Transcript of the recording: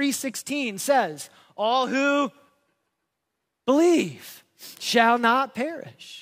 3:16 says, all who believe shall not perish.